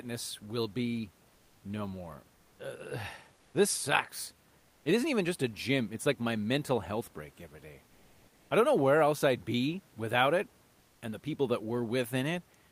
Fitness will be no more. Uh, this sucks. It isn't even just a gym, it's like my mental health break every day. I don't know where else I'd be without it and the people that were within it.